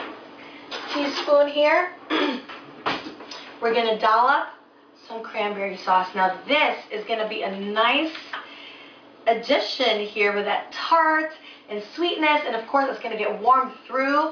teaspoon here. We're gonna dollop some cranberry sauce. Now this is gonna be a nice addition here with that tart and sweetness and of course it's going to get warmed through